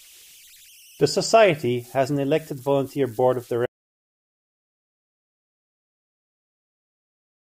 The society has an elected volunteer Board of Directors